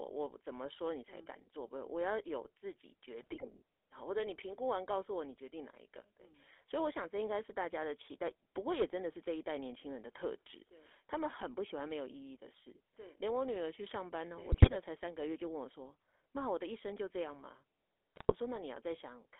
我怎么说你才敢做？不是，我要有自己决定。好，或者你评估完告诉我，你决定哪一个？对，所以我想这应该是大家的期待。不过也真的是这一代年轻人的特质，对，他们很不喜欢没有意义的事。对，连我女儿去上班呢，我记得才三个月就问我说：“妈，我的一生就这样吗？”我说：“那你要再想想